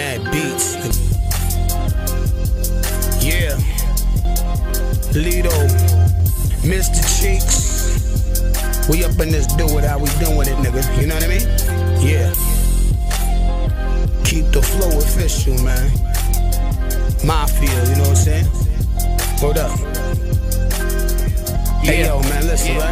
Mad beats, nigga. Yeah. Leto, Mr. Cheeks. We up in this do it how we doing it, nigga. You know what I mean? feel, you know what I'm saying? Hold up. Yeah. Hey, yo, man, listen, yeah.